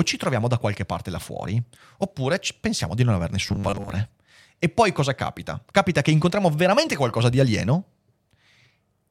ci troviamo da qualche parte là fuori, oppure pensiamo di non avere nessun valore. E poi cosa capita? Capita che incontriamo veramente qualcosa di alieno